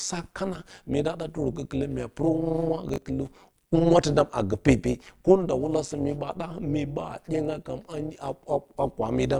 sa kana mye ta ɗatɨrə gə mya purohumwa gokukɨlə humwatɨdam a go pepe konda wulasə myeɓa ɓa mye ɓaa ɗyanga ka aaa kwame dam